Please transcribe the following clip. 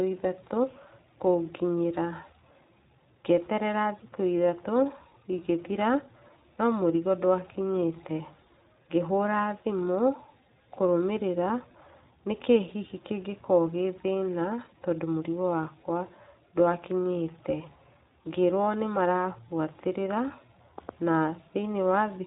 ithatũ kũnginyĩra, ngĩeterera thikũ ithatũ igĩthira no mũrigo ndwakinyĩte, ngĩhũra thimũ kũrũmĩrĩra nĩkĩ hihi kĩngĩkorwo gĩ thĩna tondũ mũrigo wakwa ndwakinyĩte, ngĩrwo nĩ marabuatĩrĩra na thĩiniĩ wa